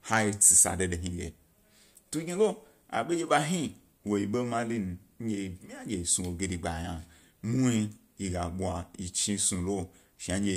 ha yetsi sa he gi. Tugnilo aḃo ndye ḃa hni wo ye ḃo marin ndye ḃma ya yi snu gidigba ynan, muhmi yi ga bugi yi chi snu lo ndye